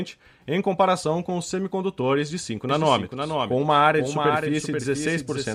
em comparação com os semicondutores de 5 nanômetros. Com uma área de superfície 16%